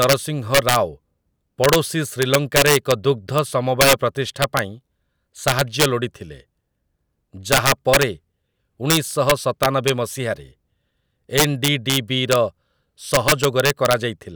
ନରସିଂହ ରାଓ ପଡ଼ୋଶୀ ଶ୍ରୀଲଙ୍କାରେ ଏକ ଦୁଗ୍‌ଧ ସମବାୟ ପ୍ରତିଷ୍ଠା ପାଇଁ ସାହାଯ୍ୟ ଲୋଡ଼ିଥିଲେ, ଯାହା ପରେ ଉଣେଇଶ ଶହ ସତାନବେ ମସିହାରେ ଏନ୍.ଡି.ଡି.ବି.ର ସହଯୋଗରେ କରାଯାଇଥିଲା ।